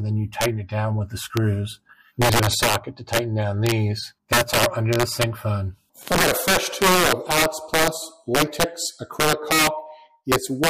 and then you tighten it down with the screws. Using a socket to tighten down these. That's our under the sink fun. I got a fresh tube of Alex Plus latex acrylic caulk. It's white,